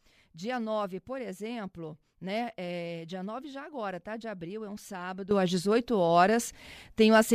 Dia 9, por exemplo, né, é, dia 9 já agora, tá, de abril, é um sábado, às 18 horas, tem o